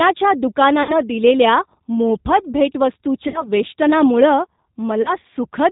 पेनाच्या दुकानानं दिलेल्या मोफत भेटवस्तूच्या वेष्टनामुळं मला सुखद